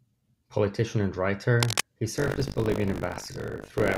Politician and writer, he served as Bolivian ambassador throughout